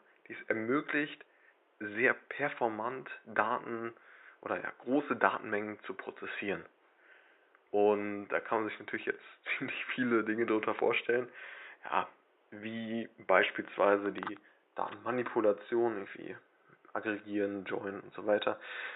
die es ermöglicht, sehr performant Daten oder ja, große Datenmengen zu prozessieren. Und da kann man sich natürlich jetzt ziemlich viele Dinge darunter vorstellen. Ja, wie beispielsweise die Datenmanipulation, irgendwie aggregieren, joinen und so weiter